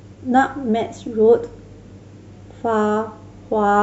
Nutmegs Road Fa Hua